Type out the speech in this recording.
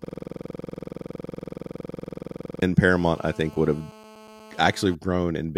companies. then Paramount I think would have actually grown and